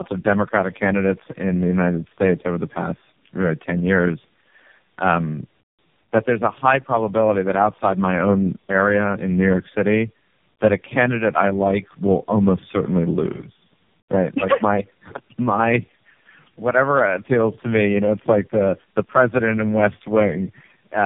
of Democratic candidates in the United States over the past really 10 years, um, that there's a high probability that outside my own area in New York City, that a candidate I like will almost certainly lose. Right? Like my my whatever appeals to me, you know, it's like the the president in West Wing